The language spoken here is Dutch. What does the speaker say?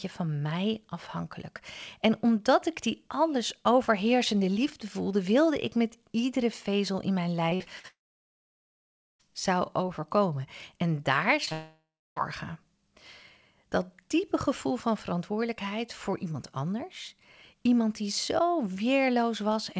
van mij afhankelijk. En omdat ik die alles overheersende liefde voelde, wilde ik met iedere vezel in mijn lijf zou overkomen. En daar zou zorgen. Dat diepe gevoel van verantwoordelijkheid voor iemand anders, iemand die zo weerloos was en